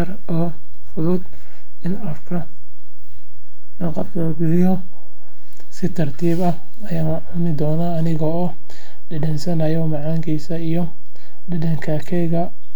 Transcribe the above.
oo fudud in afka la gashado si tartiib ah ayaan u cuni doonaa anigoo dhadhansanaya macaanida iyo dhadhanka keegga